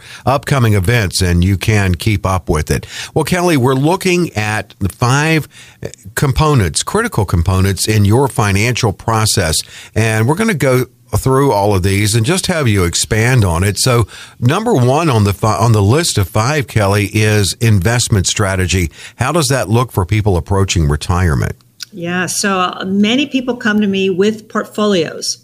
upcoming events, and you can keep keep up with it. Well, Kelly, we're looking at the five components, critical components in your financial process, and we're going to go through all of these and just have you expand on it. So, number one on the fi- on the list of five, Kelly, is investment strategy. How does that look for people approaching retirement? Yeah, so uh, many people come to me with portfolios.